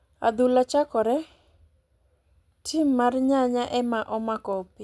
Adhula chakore ,ti mar nyanya ema omako opira.